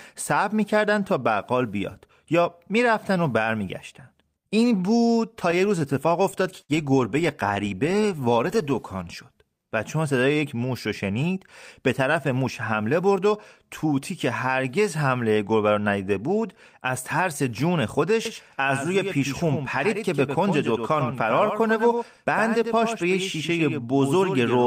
صبر میکردن تا بقال بیاد یا میرفتن و برمیگشتن این بود تا یه روز اتفاق افتاد که یه گربه غریبه وارد دکان شد و چون صدای یک موش رو شنید به طرف موش حمله برد و توتی که هرگز حمله گربه رو ندیده بود از ترس جون خودش از روی پیشخون پرید که به کنج دکان فرار کنه و بند پاش به یه شیشه بزرگ روغن